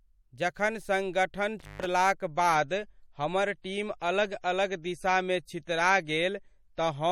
जखन सङ्गठन छोड़लाक बाद हमर टीम अलग अलग दिशामे छितरा गेल तँ